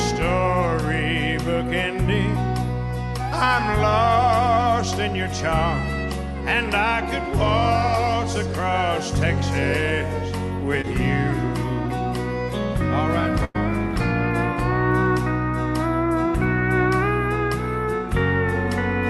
storybook ending, I'm lost in your charms, and I could walk waltz across Texas with you. All right, boy.